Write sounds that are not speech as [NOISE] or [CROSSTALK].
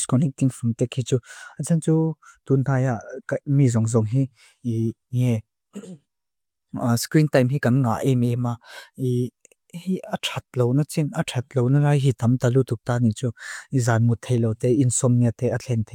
disconnecting from tek hii tsu. Atsan tsu tunthaya mi zong zong hii nge [HESITATION] screen time hii kan nga AMA. [HESITATION] Hii achatlo na tsin achatlo nara hii tamta lutuk ta ni tsu. Izaan muthe lo te insomnia te atlente